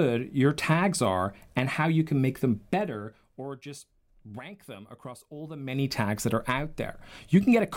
good your tags are and how you can make them better or just rank them across all the many tags that are out there. You can get a